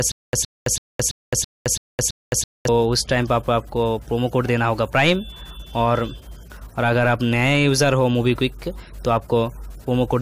उस टाइम पर आप, आपको प्रोमो कोड देना होगा प्राइम और और अगर आप नए यूज़र हो मूवी क्विक तो आपको प्रोमो कोड